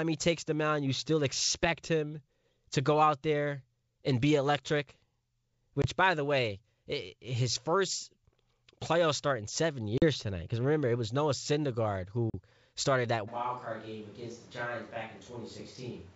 he takes the mound, you still expect him to go out there and be electric. Which, by the way, his first playoff start in seven years tonight. Because remember, it was Noah Syndergaard who started that wild card game against the Giants back in 2016.